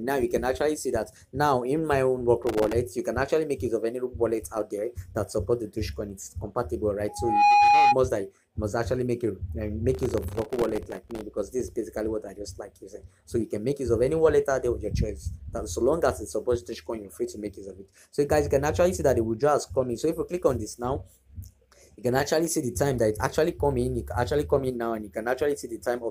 now you can actually see that now in my own worker wallet you can actually make use of any wallet out there that support the dogecoin it's compatible right so it, it's not a must that you must actually make a, uh, make use of rock wallet like me because this is basically what I just like using. So you can make use of any wallet out there of your choice. That so long as it supports Dogecoin, you're free to make use of it. So you guys can actually see that the withdrawal is coming. So if you click on this now, you can actually see the time that it's actually coming you can actually come in now and you can actually see the time up